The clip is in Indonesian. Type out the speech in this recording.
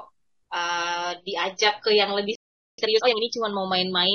uh, diajak ke yang lebih serius. Oh yang ini cuma mau main-main